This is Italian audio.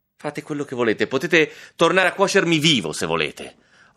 Fate quello che volete. Potete tornare a cuocermi vivo se volete.